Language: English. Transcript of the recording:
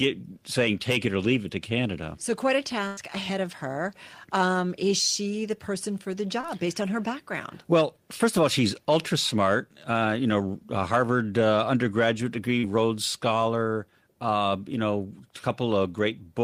get, saying take it or leave it to Canada. So quite a task ahead of her. Um, is she the person for the job based on her background? Well, first of all, she's ultra smart. Uh, you know, Harvard uh, undergraduate degree, Rhodes Scholar. Uh, you know, a couple of great